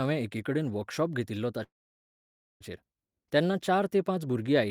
हांवें एकिकडेन वर्कशॉप घेतिल्लो ताचेर. तेन्ना चार ते पांच भुरगीं